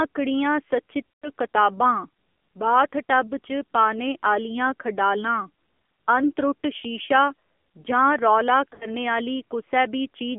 स्नाकड़ियां सचित्र कताबां, बाथटब च पाने आह्‌लियां खडालां, अनत्रुट्ट शीशा, जां रौला करने आह्‌ली कुसै बी चीज